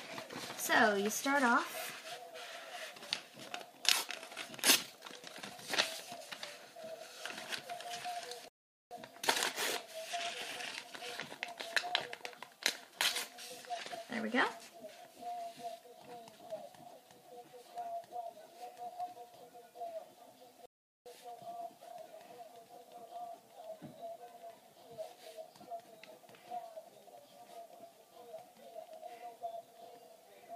So, you start off we go.